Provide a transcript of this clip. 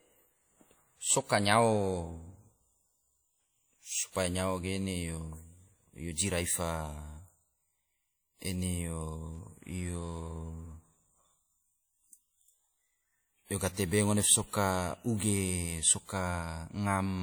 soka nyao, supaya nyao ge ene yo jira ifa, ene yo gatebe ngone fo soka uge, soka ngam,